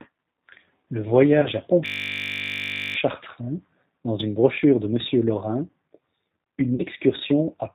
Le Voyage à Pontchartrain, dans une brochure de Monsieur Lorin : UNE EXCURSION A